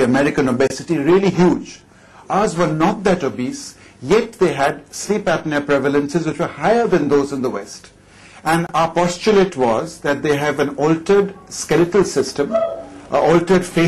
American obesity, really huge. Ours were not that obese, yet they had sleep apnea prevalences which were higher than those in the West. And our postulate was that they have an altered skeletal system, an altered facial